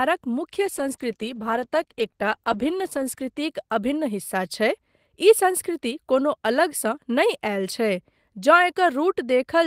मुख्य संस्कृति भारतक एकटा अभिन्न संस्कृतिक अभिन्न हिस्सा छै। ई संस्कृति कोनो अलगसँ नहि आयल छै, जँ एकर रुट देखल